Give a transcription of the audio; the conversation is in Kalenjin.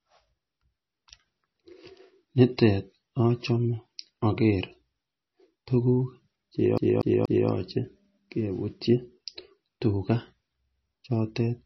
nitet ochome okere tukuk cheyoche keputyi tugaa chotet